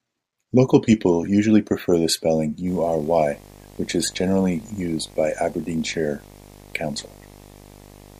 Local people usually prefer the spelling "Ury" which is generally used by Aberdeenshire Council.